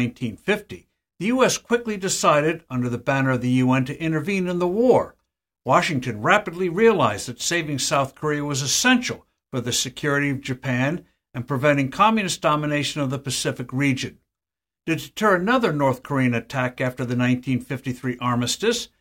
1950, the U.S. quickly decided, under the banner of the UN, to intervene in the war. Washington rapidly realized that saving South Korea was essential for the security of Japan and preventing communist domination of the Pacific region. To deter another North Korean attack after the 1953 armistice,